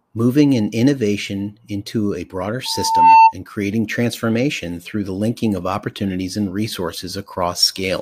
moving an innovation into a broader system and creating transformation through the linking of opportunities and resources across scales.